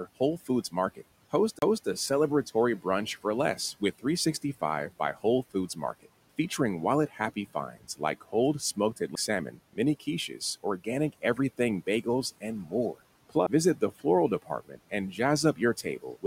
Whole Foods Market. Host a celebratory brunch for less with 365 by Whole Foods Market, featuring wallet happy finds like cold smoked Atlantic salmon, mini quiches, organic everything bagels, and more. Plus, visit the floral department and jazz up your table